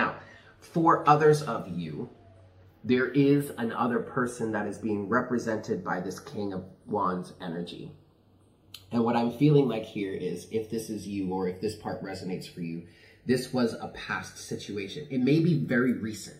Now, for others of you, there is another person that is being represented by this King of Wands energy. And what I'm feeling like here is if this is you or if this part resonates for you, this was a past situation. It may be very recent,